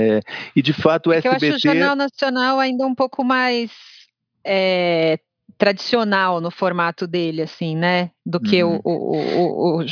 É, e de fato o SBT. É eu acho o Jornal Nacional ainda um pouco mais é, tradicional no formato dele, assim, né? Do que o, uhum. o, o, o